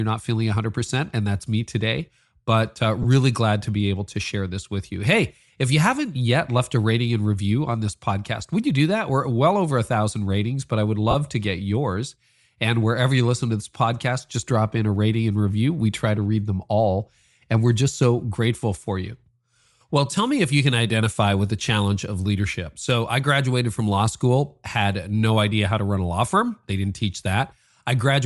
not feeling 100%, and that's me today. But uh, really glad to be able to share this with you. Hey, if you haven't yet left a rating and review on this podcast, would you do that? We're well over a thousand ratings, but I would love to get yours. And wherever you listen to this podcast, just drop in a rating and review. We try to read them all, and we're just so grateful for you. Well, tell me if you can identify with the challenge of leadership. So, I graduated from law school, had no idea how to run a law firm. They didn't teach that. I graduated